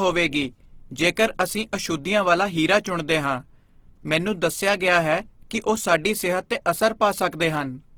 ਹੋਵੇਗੀ ਜੇਕਰ ਅਸੀਂ ਅਸ਼ੁੱਧੀਆਂ ਵਾਲਾ ਹੀਰਾ ਚੁਣਦੇ ਹਾਂ। ਮੈਨੂੰ ਦੱਸਿਆ ਗਿਆ ਹੈ ਕਿ ਉਹ ਸਾਡੀ ਸਿਹਤ 'ਤੇ ਅਸਰ ਪਾ ਸਕਦੇ ਹਨ।